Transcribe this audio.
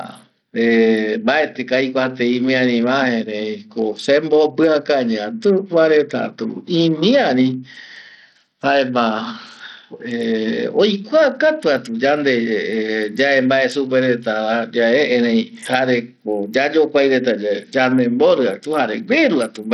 mbaeti ko aikua tei imiari va erei ko semopiakañi atu, kua reta atu imiari jaema oikua katu atu yande yae mbae supe reta va yae erei jareko yayokuai reta yae yande mbori atu, jare gueru atu